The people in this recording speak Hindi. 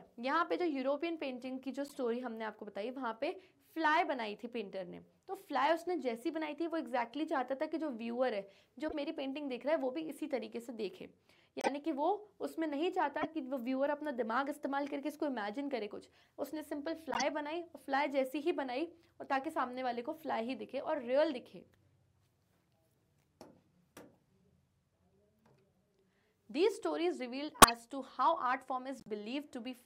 यहाँ पे जो यूरोपियन पेंटिंग की जो स्टोरी हमने आपको बताई वहाँ पे फ्लाई बनाई थी पेंटर ने तो फ्लाई उसने जैसी बनाई थी वो एग्जैक्टली exactly चाहता था कि जो व्यूअर है जो मेरी पेंटिंग देख रहा है वो भी इसी तरीके से देखे यानी कि वो उसमें नहीं चाहता कि वो व्यूअर अपना दिमाग इस्तेमाल करके इसको इमेजिन करे कुछ उसने सिंपल फ्लाई बनाई और फ्लाई जैसी ही बनाई और ताकि सामने वाले को फ्लाई ही दिखे और रियल दिखे These stories revealed as to how art form is believed to be